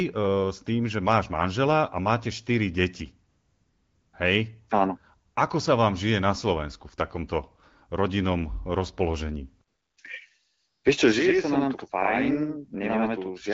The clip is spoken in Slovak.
e, s tým, že máš manžela a máte 4 deti. Hej? Áno. Ako sa vám žije na Slovensku v takomto rodinnom rozpoložení? Vieš čo, žije sa nám tu fajn, nemáme tu